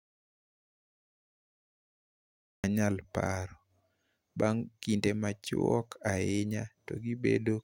anyal paro. Bang' kinde machwok ahinya, to gibedo